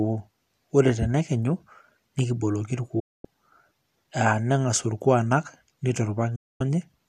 ikuoo ore tenekenyu nikinoloki irkuo aa neng'as orkuo anak neiturupaki ng'otonye